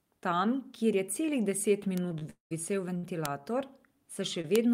Tam, kjer je celih deset minut visel ventilator, se še vedno